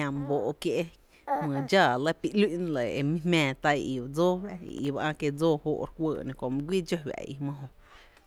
my bóó’ kié’, jmy dxáaá lɇ pí ‘lú’n lɇ e mi jmⱥⱥ ta i i ba dsóó fⱥ’ i i ba ä’ kie’ dsoo jö’ e re kuɇɇ ‘no köö my guíí dxó fⱥ’ i jmý jö